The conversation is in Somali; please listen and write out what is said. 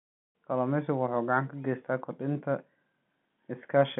Kalluumeysigu wuxuu gacan ka geystaa kordhinta iskaashiga gobolka.